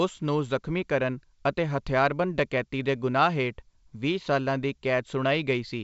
ਉਸ ਨੂੰ ਜ਼ਖ਼ਮੀ ਕਰਨ ਅਤੇ ਹਥਿਆਰਬੰਦ ਡਕੈਤੀ ਦੇ ਗੁਨਾਹ ਹੇਠ ਵੀਹ ਸਾਲਾ ਦੀ ਕੈਦ ਸੁਣਾਈ ਗਈ ਸੀ